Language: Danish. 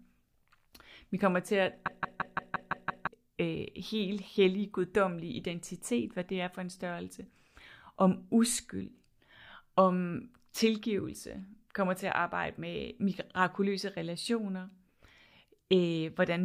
Vi kommer til at øh, helt hellig, guddommelig identitet, hvad det er for en størrelse. Om uskyld, om tilgivelse, kommer til at arbejde med mirakuløse relationer, øh, hvordan